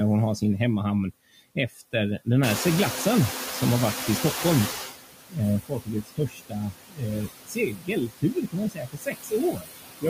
hon har sin hemmahamn efter den här seglatsen som har varit till Stockholm. Eh, fartygets första eh, segeltur kan man säga på sex år. Jag